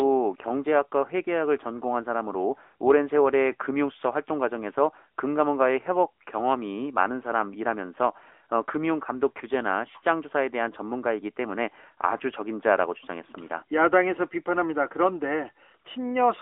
경제학과 회계학을 전공한 사람으로 오랜 세월의 금융수사 활동 과정에서 금감원과의 협업 경험이 많은 사람이라면서 어, 금융 감독 규제나 시장 조사에 대한 전문가이기 때문에 아주 적임자라고 주장했습니다. 야당에서 비판합니다. 그런데 친녀